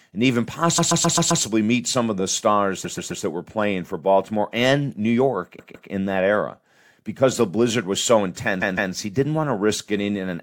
and even possibly meet some of the stars that were playing for Baltimore and New York in that era. Because the blizzard was so intense, he didn't want to risk getting in an